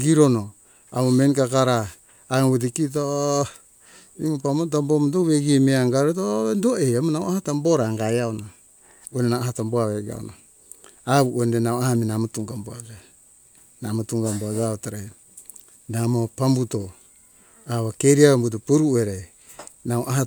egirono awo meni gagara awo uti kito yu pambuto bomdovigi me hangavato awo doehe nau ata bora hangae eona bona ata boawe eona au wende nau aminami tungabora namo tungabora tore namo pambuto awo keri ambuto poruere nau